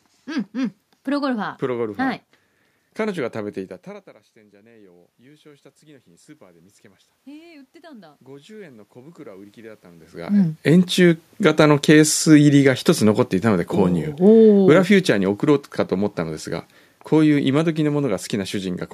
うんうん。プロゴルファー。プロゴルファー、はい。彼女が食べていた「タラタラしてんじゃねえよ」を優勝した次の日にスーパーで見つけましたええ売ってたんだ。50円の小袋は売り切れだったのですが、うん円柱型のケース入りが一つ残っていたので購入裏フューチャーに送ろうかと思ったのですがこういう今時のものが好きな主人が